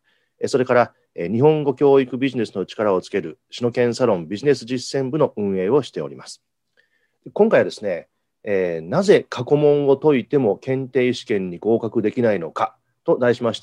それから日本語教育ビジネスの力をつける篠研サロンビジネス実践部の運営をしております。今回はですね、えー、なぜ過去問を解いても検定試験に合格できないのかと題しまし